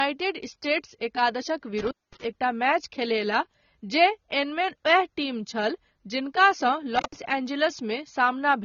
United States एकादशक एकटा match खेलयलाह जे एनमेन ओएह टीम छल जिनकासँ एंजिल्समे सामना